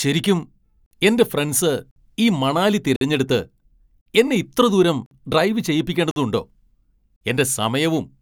ശരിക്കും , എന്റെ ഫ്രണ്ട്സ് ഈ മണാലി തിരഞ്ഞെടുത്ത് എന്നെ ഇത്ര ദൂരം ഡ്രൈവ് ചെയ്യിപ്പിക്കേണ്ടതുണ്ടോ ? എന്റെ സമയവും